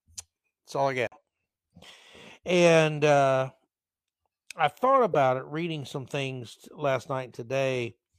That's all I got. And uh, I thought about it reading some things last night today.